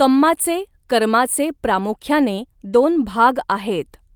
कम्माचे कर्माचे प्रामुख्याने दोन भाग आहेत.